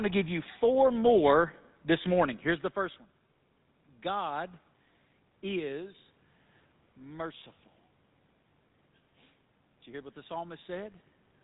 to give you four more this morning. Here's the first one God is merciful. Did you hear what the psalmist said?